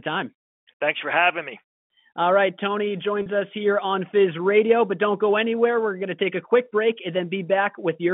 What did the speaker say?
time. Thanks for having me. All right, Tony joins us here on Fizz Radio, but don't go anywhere. We're going to take a quick break and then be back with your